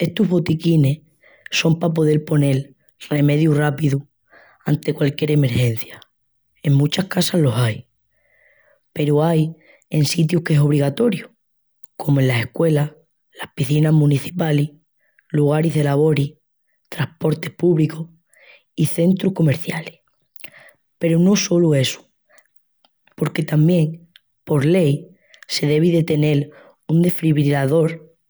Estus botiquinis son pa podel ponel remediu rápidu anti qualquiel emergencia. En muchas casas los ai, peru ai en sitius que es obrigatoriu, comu enas escuelas, las picinas municipalis, lugaris de lavoris, trasportis púbricus i centrus comercialis. Peru no solu essu, porque tamién, por Lei, se devi de tenel un desfibriladol